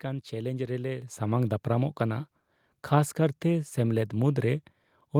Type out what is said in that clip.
ᱞᱮᱠᱟᱱ ᱪᱮᱞᱮᱧᱡᱽ ᱨᱮᱞᱮ ᱥᱟᱢᱟᱝᱼᱫᱟᱯᱨᱟᱢᱚᱜ ᱠᱟᱱᱟ, ᱠᱷᱟᱥᱠᱟᱨᱛᱮ ᱥᱮᱢᱞᱮᱫ ᱢᱩᱫᱽᱨᱮ,